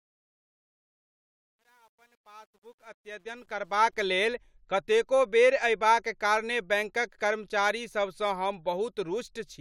हमरा अपन पासबुक अद्यतन करबाक लेल कतेको बेर अयबाक कारणेँ बैंकक कर्मचारीसभसँ हम बहुत रुष्ट